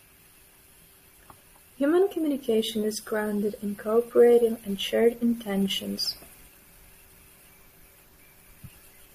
Human communication is grounded in cooperative and shared intentions.